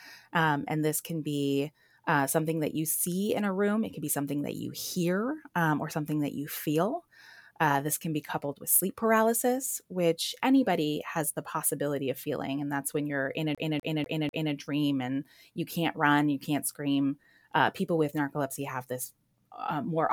Um, and this can be uh, something that you see in a room, it can be something that you hear um, or something that you feel. Uh, this can be coupled with sleep paralysis, which anybody has the possibility of feeling. And that's when you're in a dream and you can't run, you can't scream. Uh, people with narcolepsy have this uh, more